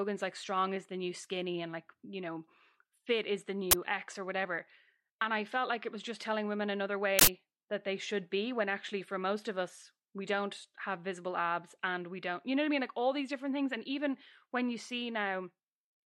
like strong is the new skinny and like you know fit is the new x or whatever. And I felt like it was just telling women another way that they should be when actually for most of us we don't have visible abs and we don't you know what I mean like all these different things and even when you see now